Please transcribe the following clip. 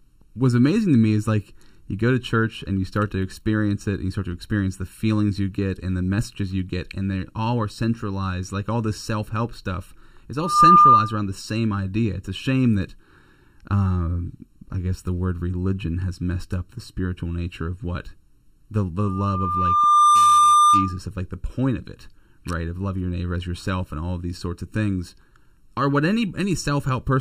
was amazing to me is like you go to church and you start to experience it and you start to experience the feelings you get and the messages you get and they all are centralized like all this self-help stuff is all centralized around the same idea it's a shame that um, i guess the word religion has messed up the spiritual nature of what the, the love of like god and of jesus of like the point of it right of love your neighbor as yourself and all of these sorts of things are what any any self-help